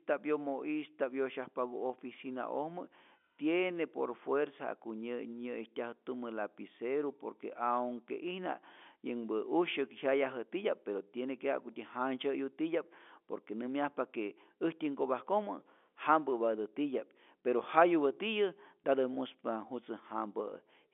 yomo'ista'p yosyajpapä oficina'ojmä tiene por fuerza ja'ku nyä nyä'ijtyaj tumä lapiceru por que aunque'ijna yänhpä usyäk jyayajä titya'p pero tiene que ja'kutyä jantzyä'yu titya'p por que nämyajpa que äjtyä nkopajkojmä jampä'patä titya'p, pero jayupä tiyä ntatä muspa jutzä jampä'ä